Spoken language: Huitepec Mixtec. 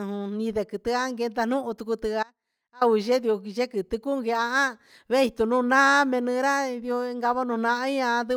que ta nuhun cutu au yehu yehi cundeha ndehe ra cavon nunaan ian andivɨ